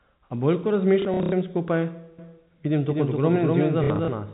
A bolj ko razmišljam o vsem skupaj, vidim to kot ogromen izziv za nas.